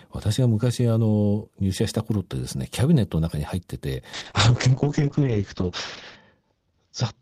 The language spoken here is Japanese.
私が昔あの入社した頃ってですねキャビネットの中に入っててあの健康保険組合行くとざっ